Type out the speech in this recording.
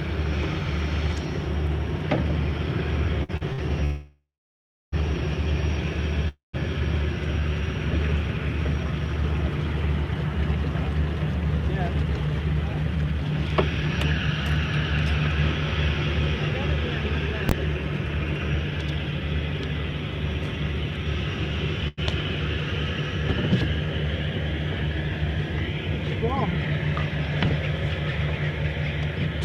strong.